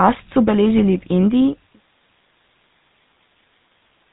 Rast so beležili v Indiji, Indoneziji in na Novi Zelandiji.